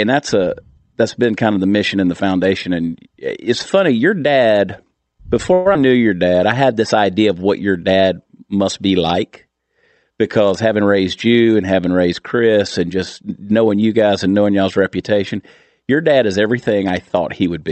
and that's a that's been kind of the mission and the foundation. And it's funny, your dad. Before I knew your dad, I had this idea of what your dad must be like, because having raised you and having raised Chris, and just knowing you guys and knowing y'all's reputation, your dad is everything I thought he would